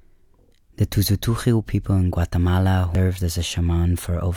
The Tz'utujil people in Guatemala, served as a shaman for over